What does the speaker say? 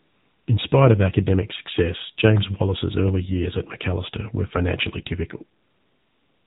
In spite of academic success, James Wallace's early years at Macalester were financially difficult.